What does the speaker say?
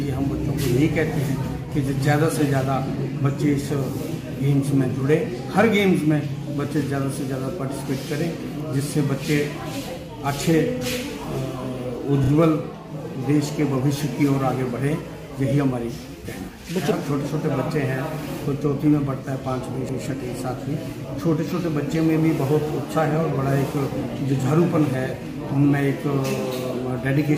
लिए हम बच्चों को यही कहते हैं कि ज़्यादा से ज़्यादा बच्चे इस गेम्स में जुड़े हर गेम्स में बच्चे ज़्यादा से ज़्यादा पार्टिसिपेट करें जिससे बच्चे अच्छे उज्जवल देश के भविष्य की ओर आगे बढ़े यही हमारी कहना है छोटे छोटे बच्चे हैं तो चौथी में बढ़ता है पाँचवीं छठी सातवीं छोटे छोटे बच्चे में भी बहुत उत्साह है और बड़ा एक जुझारूपन है उनमें एक डेडिकेशन